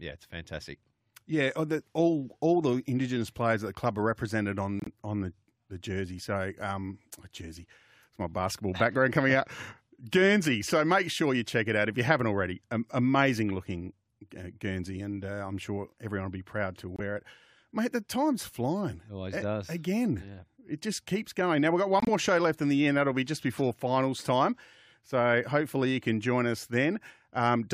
yeah, it's fantastic. Yeah, all the, all all the Indigenous players at the club are represented on on the the jersey. So, um, jersey, it's my basketball background coming out. Guernsey. So make sure you check it out if you haven't already. Um, amazing looking uh, Guernsey, and uh, I'm sure everyone will be proud to wear it. Mate, the time's flying. It always a- does. Again, yeah. it just keeps going. Now, we've got one more show left in the year, and that'll be just before finals time. So hopefully you can join us then. Um,